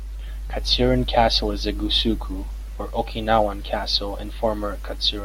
Katsuren Castle is a gusuku, or Okinawan castle, in former Katsuren